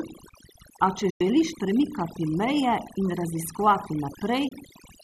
a če želiš premikati meje in raziskovati naprej,